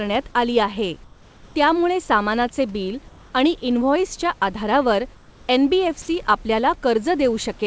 करण्यात आली आहे, त्यामुळे सामानाचे बिल आणि इनव्हॉंईसच्या आधारावर एनबीएफसी आपल्याला कर्ज देऊ शकेल.